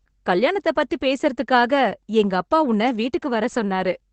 கல்யாணத்தை பத்தி பேசுறதுக்காக எங்க அப்பா உன்ன வீட்டுக்கு வர சொன்னாரு